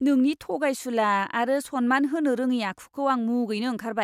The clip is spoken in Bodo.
नोंनि थगायसुला आरो सनमान होनो रोङि आखुखौ आं मुगैनो ओंखारबाय।